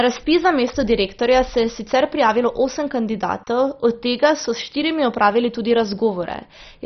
razpis za mesto direktorja se je sicer prijavilo osem kandidatov, od tega so s štirimi opravili tudi razgovore, je